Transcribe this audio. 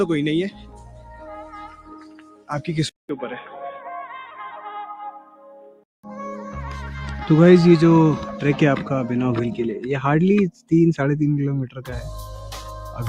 कोई नहीं है आपकी किस्मत के ऊपर है तो गाइज़ ये जो ट्रैक है आपका बिना व्हील के लिए ये हार्डली तीन साढ़े तीन किलोमीटर का है